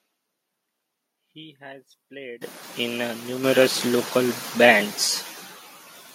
He has played in numerous local bands.